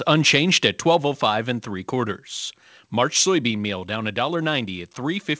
unchanged at 1205 and three quarters. March soybean meal down $1.90 at